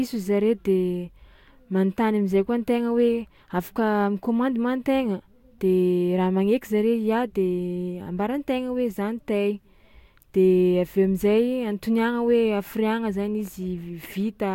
tsisy hoy zare de manontany am'zay koa an-tegna hoe afaka mikômandy moa an-tegna de raha manaiky zare ia de ambara an-tegna hoe zao ny taille de avy eo am'zay antoniagna hoe hafiriagna zany izy v- vita,